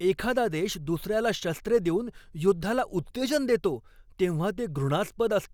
एखादा देश दुसऱ्याला शस्त्रे देऊन युद्धाला उत्तेजन देतो तेव्हा ते घृणास्पद असतं.